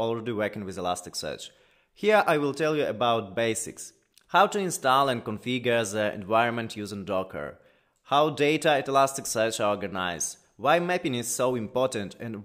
already working with Elasticsearch. Here I will tell you about basics. How to install and configure the environment using Docker, how data at Elasticsearch are organized, why mapping is so important, and